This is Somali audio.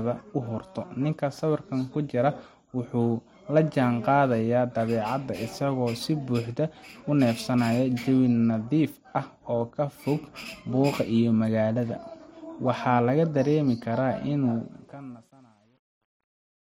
u hurto. Ninka sawirka ku jira wuxuu la jaan qaadayaa dabeecadda, isagoo si buuxda u neefsanaya jawi nadiif ah oo ka fog buuqa magaalada. Waxaa laga dareemi karaa inuu ka nasanayo shaqo,